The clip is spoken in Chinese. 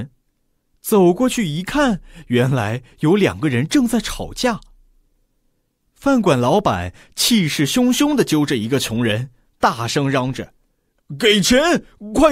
走过去一看，原来有两个人正在吵架。饭馆老板气势汹汹地揪着一个穷人，大声嚷着：“给钱，快